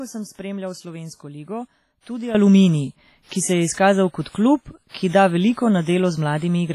sem spremljal slovensko ligo, tudi Aluminij, ki se je izkazal kot klub, ki da veliko na delo z mladimi